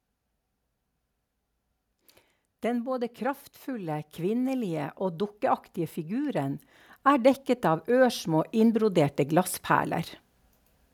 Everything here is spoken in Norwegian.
Den både kraftfulle, kvinnelige og dukkeaktige figuren er dekket av ørsmå, innbroderte glassperler.